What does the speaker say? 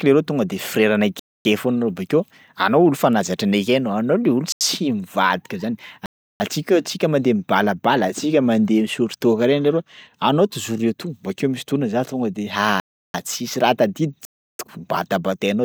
leroa tonga dia frera anakay foana anao bokeo anao olo fa nahazatra anakay anao le olo tsy mivadika zany, antsika tsika mandeha mibalabala antsika mandeha misotro toaka reny leroa anao toujours eto, bakeo misy fotoana za tonga de aah tsisy raha tadidiko, ts- batabatainao